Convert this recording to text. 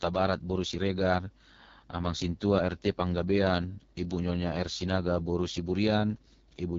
Barat Boru Siregar, Amang Sintua RT Panggabean, Ibu Nyonya R Sinaga Boru Siburian, Ibu